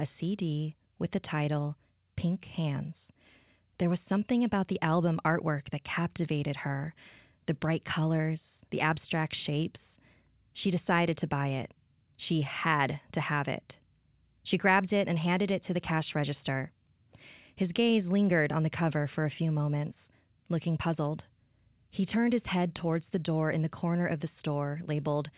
a CD with the title Pink Hands. There was something about the album artwork that captivated her the bright colors, the abstract shapes. She decided to buy it. She had to have it. She grabbed it and handed it to the cash register. His gaze lingered on the cover for a few moments, looking puzzled. He turned his head towards the door in the corner of the store labeled